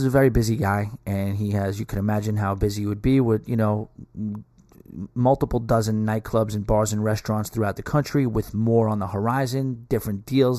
is a very busy guy, and he has. You can imagine how busy he would be with you know multiple dozen nightclubs and bars and restaurants throughout the country with more on the horizon, different deals,